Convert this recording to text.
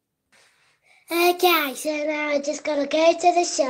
Okay, so now I just gotta go to the shop